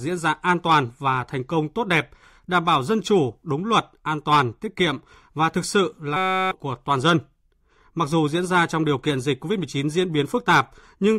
diễn ra an toàn và thành công tốt đẹp, đảm bảo dân chủ, đúng luật, an toàn, tiết kiệm và thực sự là của toàn dân – Mặc dù diễn ra trong điều kiện dịch COVID-19 diễn biến phức tạp, nhưng